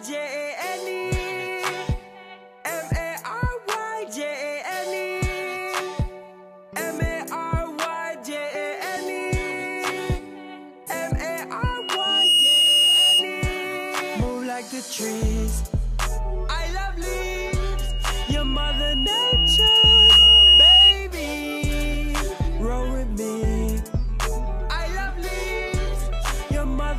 the trees. I love leaves, your mother nature's baby. Roll with me. I love leaves, your mother